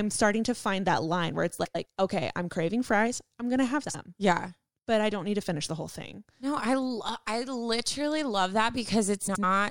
I'm starting to find that line where it's like, okay, I'm craving fries. I'm going to have some. Yeah. But I don't need to finish the whole thing. No, I lo- I literally love that because it's not